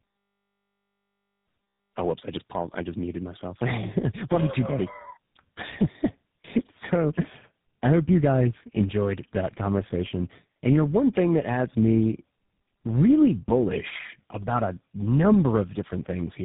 Oh, whoops. I just paused. I just muted myself. Love you too, buddy. so I hope you guys enjoyed that conversation. And you know, one thing that has me really bullish about a number of different things here